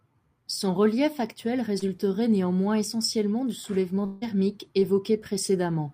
Son relief actuel résulterait néanmoins essentiellement du soulèvement thermique évoqué précédemment.